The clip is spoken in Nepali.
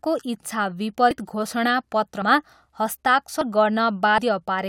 इच्छाविपरीत घोषणापत्रमा हस्ताक्षर गर्न बाध्य